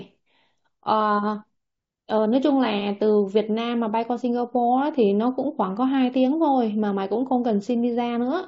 Ờ, ờ, nói chung là từ Việt Nam mà bay qua Singapore á, thì nó cũng khoảng có 2 tiếng thôi mà mày cũng không cần xin visa nữa.